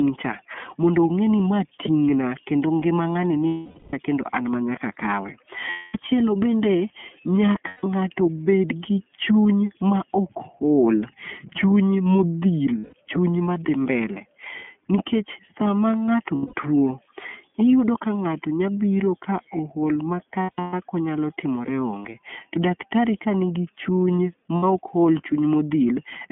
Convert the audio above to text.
ting'cha. Mondo ongé ni ma tingna, kendo ngima ngáni ni kendo an ma nyaka akawe. Machielo bende, nyaka ngáto bed gi chuny ma ok ol. Chuny modhil, chuny madhi mbele. Nikech sama ngáto two, iyudo ka ngáto nya biro ka ool, makata kaka onyalo timore onge. To Daktari ka nigi chuny ma ok ol, chuny modhil,